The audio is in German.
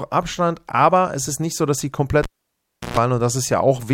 Abstand, aber es ist nicht so, dass sie komplett und das ist ja auch